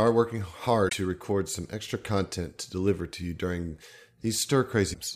are working hard to record some extra content to deliver to you during these stir crazy times.